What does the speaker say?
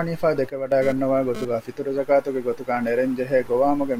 ދެކެވަޑައިގަންނަވާގޮތުގައި ފިޠުރުޒަކާތުގެ ގޮތުގައި ނެރެންޖެހޭ ގޮވާމުގެ